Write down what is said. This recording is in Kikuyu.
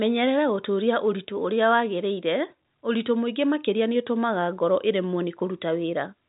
Menyerera gũtũũria ũritũ ũrĩa wagĩrĩire, Ũritũ mũingĩ makĩria nĩ ũtũmaga ngoro ĩremwo nĩ kũruta wĩra.